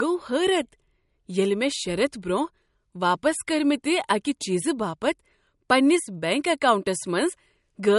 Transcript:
گوٚو حٲرت ییٚلہ مےٚ شےٚ ریتھ برٛونٛہہ واپس کٔرِمٕتہِ اکہِ چیزٕ باپت پنٛنس بنٛک اکاونٛٹس منٛز غٲر